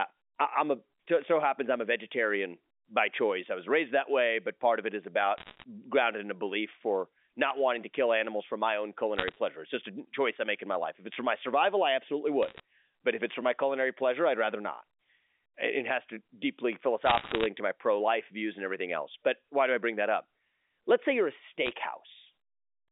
I, I'm a so happens I'm a vegetarian by choice. I was raised that way, but part of it is about grounded in a belief for not wanting to kill animals for my own culinary pleasure. It's just a choice I make in my life. If it's for my survival, I absolutely would. But if it's for my culinary pleasure, I'd rather not. It has to deeply philosophically link to my pro life views and everything else. But why do I bring that up? Let's say you're a steakhouse,